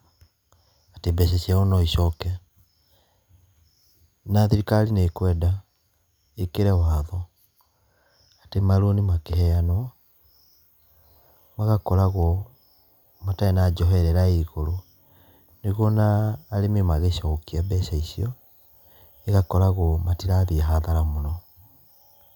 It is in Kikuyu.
atĩ mbeca ciao no icoke. Na thirikari nĩ ĩkwenda ĩkĩre watho atĩ maroni makĩheanwo, magakoragwo marĩ na njoherera ya igũrũ, nĩguo ona arĩmi magĩcokia mbeca icio, ĩgakoragwo matirathiĩ hathara mũno.